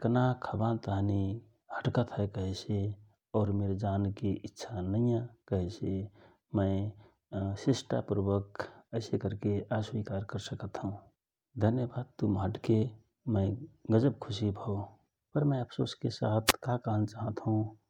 खवानताँहि हटकट हए कहे से और मिर जान इच्छा नइया कहेसे मय सिस्टापुर्वक ऐसे करके आ स्विकार कर सकत हौ धन्यवाद तुम हटके मय गजब खुशि भव पर मय अवसोस के साथ का कहन चाहत हौ